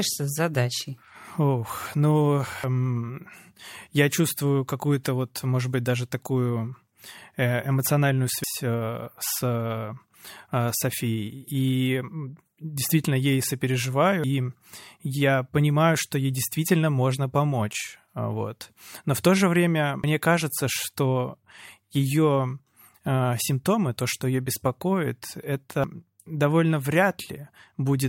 с задачей? Ох, ну, эм, я чувствую какую-то вот, может быть, даже такую э, эмоциональную связь э, с Э, Софии. И действительно ей сопереживаю, и я понимаю, что ей действительно можно помочь. Э, вот. Но в то же время мне кажется, что ее э, симптомы, то, что ее беспокоит, это довольно вряд ли будет